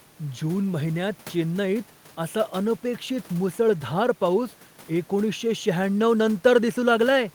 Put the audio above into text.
जून महिन्यात चेन्नईत असा अनपेक्षित मुसळधार पाऊस एकोणीसशे शहाण्णव नंतर दिसू लागलाय.